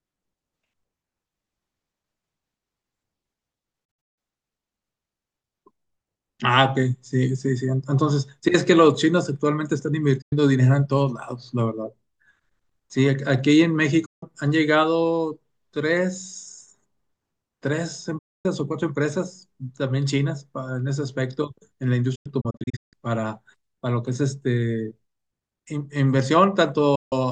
Ah, ok. Sí, sí, sí. Entonces, sí, es que los chinos actualmente están invirtiendo dinero en todos lados, la verdad. Sí, ac- aquí en México han, han llegado tres, tres empresas o cuatro empresas también chinas pa- en ese aspecto, en la industria automotriz, para, para lo que es este in- inversión, tanto